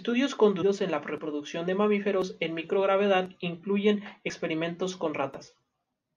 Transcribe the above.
Estudios conducidos en la reproducción de mamíferos en microgravedad incluyen experimentos con ratas.